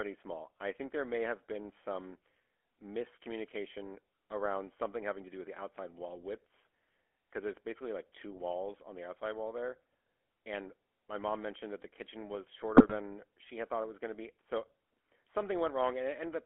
pretty small. I think there may have been some miscommunication around something having to do with the outside wall widths because there's basically like two walls on the outside wall there. And my mom mentioned that the kitchen was shorter than she had thought it was going to be. So something went wrong and it ended up